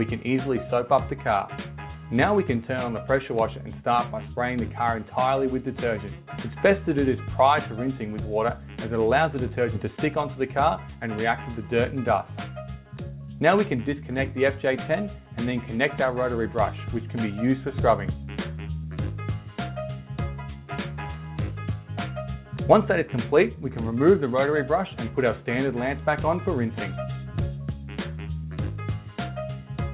can easily soap up the car. Now we can turn on the pressure washer and start by spraying the car entirely with detergent. It's best to do this prior to rinsing with water as it allows the detergent to stick onto the car and react with the dirt and dust. Now we can disconnect the FJ10 and then connect our rotary brush, which can be used for scrubbing. Once that is complete, we can remove the rotary brush and put our standard lance back on for rinsing.